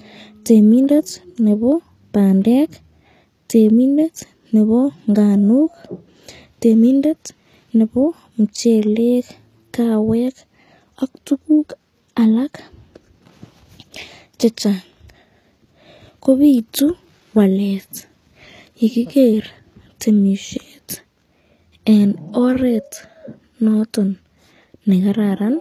temindet nebo bandek, temindet nebo nganuk, temindet nebo mchelek, kawek ak tukuk alak chechang, kobitu wslet yekiger temisyet eng oret noton nekararan